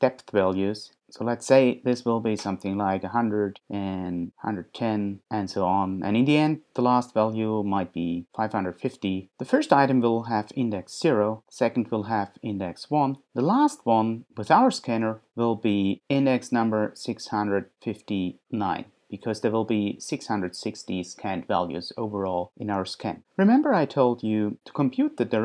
depth values, so let's say this will be something like 100 and 110 and so on. And in the end, the last value might be 550. The first item will have index 0, second will have index 1. The last one with our scanner will be index number 659 because there will be 660 scanned values overall in our scan. Remember I told you to compute the